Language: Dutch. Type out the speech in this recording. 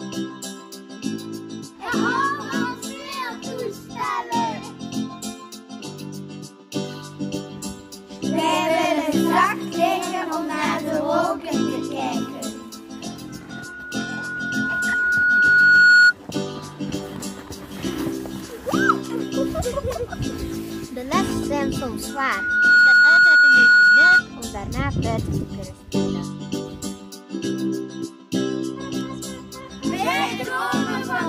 om naar de wolken te kijken. De lessen zijn soms zwaar. Ik heb altijd een beetje nood om daarna buiten te kunnen spelen. Wij dromen van